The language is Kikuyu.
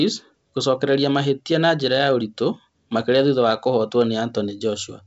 gũcokereria mahĩtia na njĩra ya ũritũ makĩria thutha wa kũhotwo nĩ Anthony Joshua